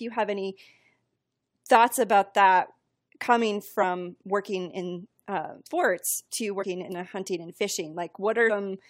you have any thoughts about that coming from working in uh, sports to working in hunting and fishing? Like, what are some